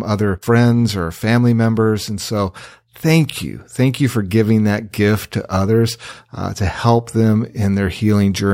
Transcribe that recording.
other friends or family members. And so thank you. Thank you for giving that gift to others uh, to help them in their healing